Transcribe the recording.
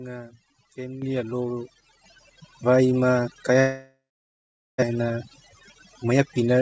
famili alo faima kai fapalagaina umai agapinauga,